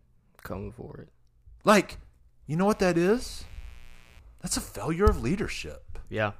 Come for it. Like, you know what that is? That's a failure of leadership. Yeah.